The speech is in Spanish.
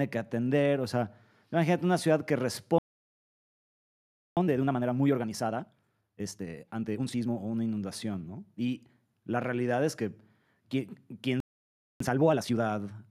que atender. O sea, imagínate una ciudad que responde de una manera muy organizada este, ante un sismo o una inundación, ¿no? Y la realidad es que quien, salvó a la ciudad